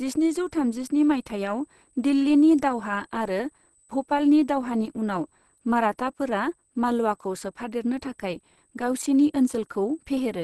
जिस्निजौ थामजिस्नि मायथाइयाव दिल्लीनि दावहा आरो भ'पालनि दावहानि उनाव मराटाफोरा मालवाखौ सोफादेरनो थाखाय गावसिनि ओनसोलखौ फेहेरो।